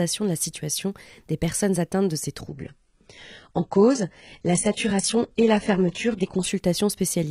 de la situation des personnes atteintes de ces troubles. En cause, la saturation et la fermeture des consultations spécialisées